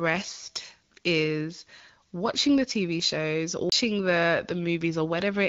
rest is watching the TV shows, watching the the movies or whatever it